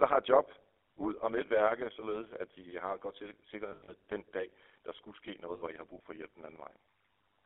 der har et job, ud og netværke, således at de har et godt sikkerhedsnet den dag, der skulle ske noget, hvor I har brug for hjælp den anden vej.